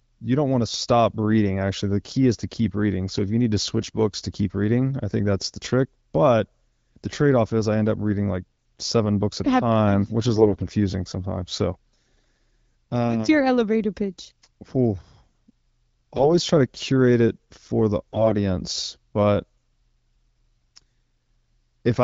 you don't want to stop reading. Actually, the key is to keep reading. So if you need to switch books to keep reading, I think that's the trick. But the trade off is I end up reading like seven books at a time, which is a little confusing sometimes. So, uh, what's your elevator pitch? Ooh, always try to curate it for the audience, but if